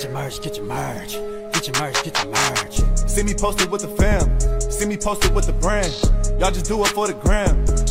your merch, get your merch. Get your merch, get your merch. See me posted with the fam. See me posted with the brand. Y'all just do it for the gram,